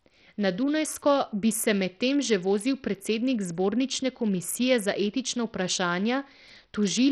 Na Dunajsko bi se medtem že vozil predsednik zbornične komisije za etična vprašanja, tožilec